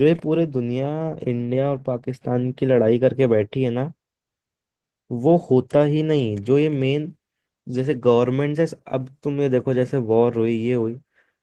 ये पूरे दुनिया इंडिया और पाकिस्तान की लड़ाई करके बैठी है ना वो होता ही नहीं जो ये मेन जैसे गवर्नमेंट जैसे अब तुम ये देखो जैसे वॉर हुई ये हुई